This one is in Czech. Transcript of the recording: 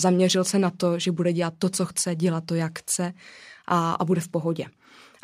zaměřil se na to, že bude dělat to, co chce, dělat to, jak chce a, a bude v pohodě.